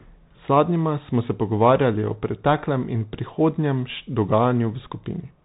Z zadnjima smo se pogovarjali o preteklem in prihodnjem dogajanju v skupini.